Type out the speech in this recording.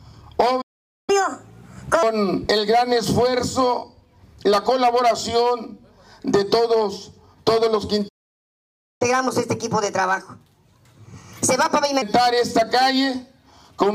obvio, con el gran esfuerzo, la colaboración de todos, todos los que integramos este equipo de trabajo. Se va a pavimentar esta calle con